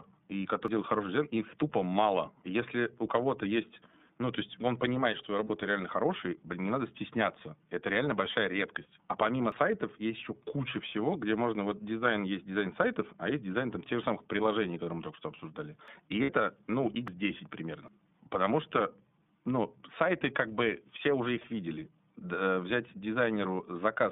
и которые делают хороший дизайн, их тупо мало. Если у кого-то есть ну, то есть он понимает, что работа реально хорошая, блин, не надо стесняться. Это реально большая редкость. А помимо сайтов есть еще куча всего, где можно... Вот дизайн, есть дизайн сайтов, а есть дизайн там тех же самых приложений, которые мы только что обсуждали. И это, ну, x10 примерно. Потому что, ну, сайты как бы все уже их видели. Д э, взять дизайнеру заказ